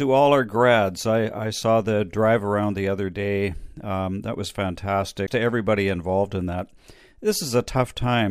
to all our grads. I, I saw the drive around the other day. Um, that was fantastic. to everybody involved in that. This is a tough time